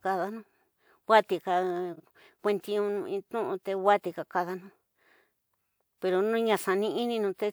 kadanu, watika kuentinu in tnu'u te watika kadana pero no ña xani'inu te